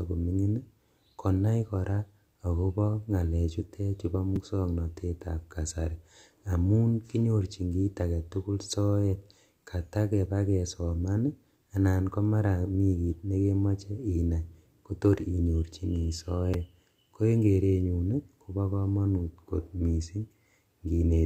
kotakomingin konai kora ngalechutet chebo muswoknatetab kasari amun kinyorchin kit agetugul soet. Kata kibakesoman anan ko mara mikit nekemoche inai kotor inyorchini soet. Ko eng kerenyun koba kamanut kot mising kinetis